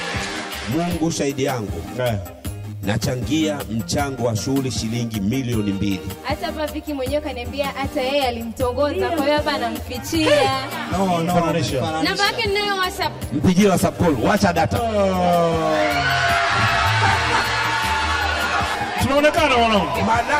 Mungu shahidi yangu yeah. Nachangia mchango wa shule shilingi milioni mbili. Hata hapa Viki mwenyewe kaniambia hata yeye alimtongoza, kwa hiyo hapa anamfichia. No, no, namba yake ninayo WhatsApp. Mpigie WhatsApp call, wacha data oh tunaonekana mwanangu, Malaya.